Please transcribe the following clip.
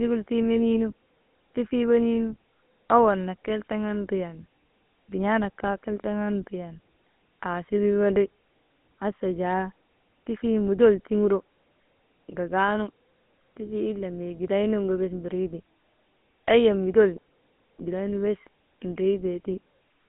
munjukultuu meniinu tifii wenii nu owol nak keltaŋan driyan, gin̰aanak kaa kel taŋan driyan, aasuwindri. Hasa jaa tifii model tuŋuro, gagaanu tifii ile mii gideynuŋgu bes mbiriite, eye model kiday nu bes driitee ti.